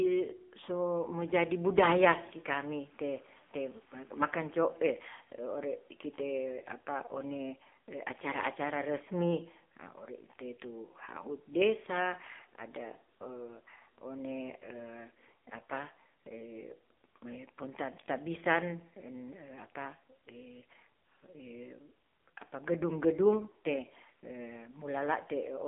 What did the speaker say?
so majadi budaya sikami te, ore' ikite one acara- acara resmi. ore' ite tu hut desa, ada one puntatabisan gedung gedung te mulala te